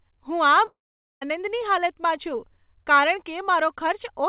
હું આ આનંદની હાલતમાં છું કારણ કે મારો ખર્ચ